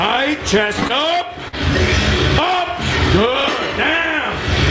Tight, chest up. Up. Good. Down.